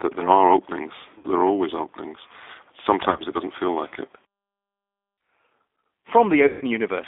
that there are openings, there are always openings. Sometimes it doesn't feel like it. From the Open University.